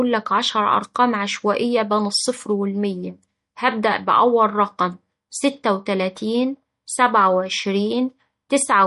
أقولك عشر أرقام عشوائية بين الصفر والمية هبدأ بأول رقم ستة وتلاتين سبعة وعشرين تسعة